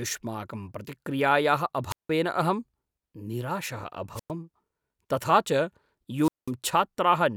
युष्माकं प्रतिक्रियायाः अभावेन अहं निराशः अभवं, तथा च छात्राः